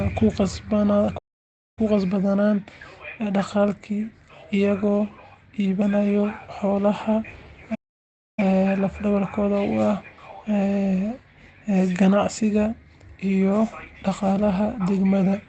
ku kasbadaan dakhliga iyagoo iibinaya xoolaha lafdhabarta u ah ganacsiga iyo dhaqaalaha deegaanka.